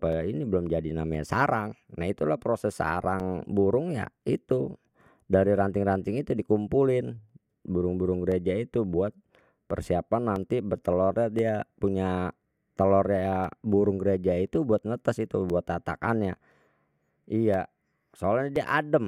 ini belum jadi namanya sarang, nah itulah proses sarang burung ya itu dari ranting ranting itu dikumpulin, burung burung gereja itu buat persiapan nanti bertelornya dia punya telornya burung gereja itu buat netes itu buat tatakannye, iya soalnya dia adem